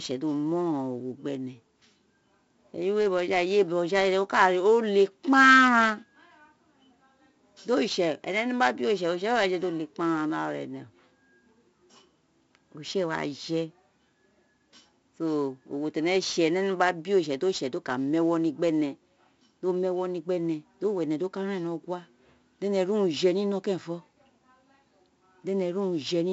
oritse do mu ọrọurọn owo gbe ne, eyé wé bojo ghawé oka o lé kparan di oritse, ẹnẹ no gba be oritse, di oritsẹ oritsẹ éè wa jedi o lé ni ara ẹnẹ oritse éè wa je so owo ti ẹnẹ sé, ene wino gba be oritse do ka mu ẹwọ ni gbẹ ẹnẹ do mu ẹwọ ni gbẹ ẹwẹ do ka ren ni ogua di ẹnẹ ri urun jẹ ni rọn keren fo, di ẹnẹ ri urun je